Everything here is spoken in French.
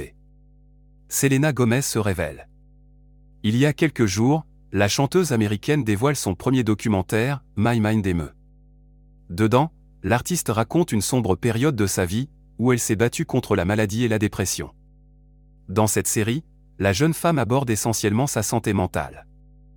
Selena Gomez se révèle. Il y a quelques jours, la chanteuse américaine dévoile son premier documentaire, My Mind émeut. Dedans, l'artiste raconte une sombre période de sa vie, où elle s'est battue contre la maladie et la dépression. Dans cette série, la jeune femme aborde essentiellement sa santé mentale.